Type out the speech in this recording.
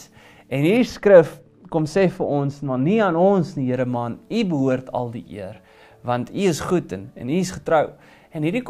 En hier skryf kom sê vir ons, maar nie aan ons nie, Here man, U behoort al die eer, want U is goed en en U is getrou. En hierdie